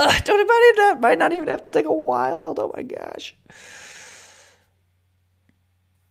don't about it. That Might not even have to take a wild. Oh my gosh.